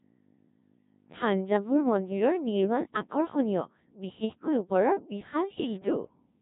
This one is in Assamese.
থাঞ্জাভুৰ মন্দিৰৰ নিৰ্মাণ আকৰ্ষণীয়, বিশেষকৈ ওপৰৰ বিশাল শিলটো।